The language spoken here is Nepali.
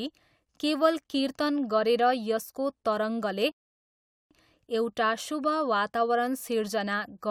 कि केवल कीर्तन गरेर यसको तरङ्गले एउटा शुभ वातावरण सिर्जना